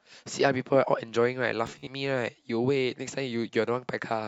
see other people all enjoying right laughing at me right you wait next time you you are the one bai kah